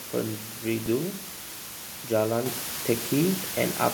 Perindu Jalan Teck Kee and Upper